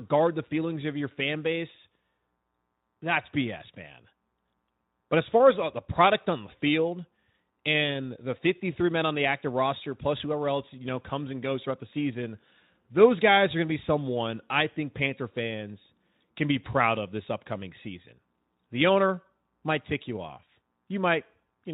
the feelings of your fan base, that's BS, man. But as far as uh, the product on the field and the 53 men on the active roster, plus whoever else, you know, comes and goes throughout the season, those guys are going to be someone I think Panther fans can be proud of this upcoming season. The owner might tick you off you might, you